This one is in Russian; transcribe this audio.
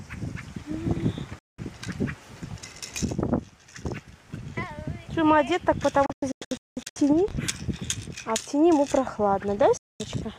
Ему одет так, потому что здесь он сидит в тени, а в тени ему прохладно, да, Семочка?